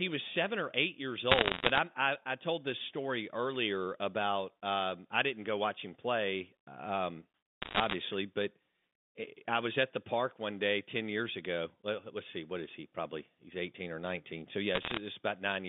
he was seven or eight years old. But I'm, I, I told this story earlier about um, I didn't go watch him play, um, obviously, but I was at the park one day 10 years ago. Let's see, what is he? Probably he's 18 or 19. So, yeah, it's, about nine